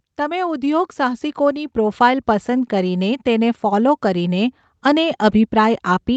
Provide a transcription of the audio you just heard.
તમે ઉદ્યોગસાહસિકોની પ્રોફાઇલ પસંદ કરીને, તેને ફોલો કરીને અને અભિપ્રાય આપી